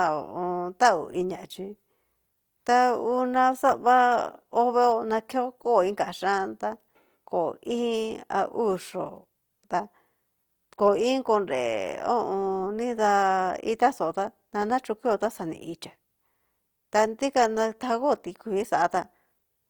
ho o on. tauiniá chí ta ngu naxa va hó veeó, na keo ko inka xhían, kó iin a uu yó ta koin konre ho o on. ni dá itaxó tá nanacho kuió ta xa ni ichá ta dikan na taó tikuii xa tá